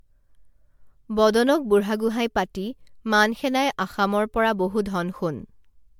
বদনক বুঢ়াগোহাঁই পাতি মান সেনাই আসামৰ পৰা বহু ধন সোণ